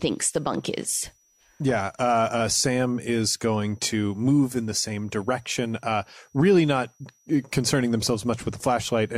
thinks the bunk is. Yeah, uh, uh, Sam is going to move in the same direction, uh, really not uh, concerning themselves much with the flashlight